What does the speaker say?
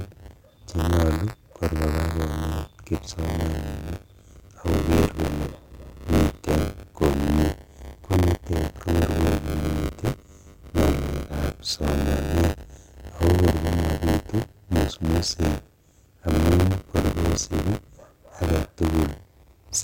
chenyolu kor kobakonet kipsomaninik ak koker kole miten komie konitet kokor kokimite ngalekab somanet okor komobitu musmuset amun kor kosibi aketugul